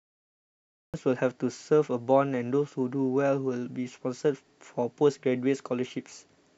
will have to serve a bond and those who do well will be sponsored for postgraduate scholarships